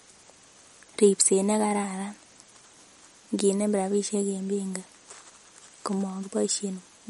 ripset ne kararan nginem rabishek en bengi komakiboishen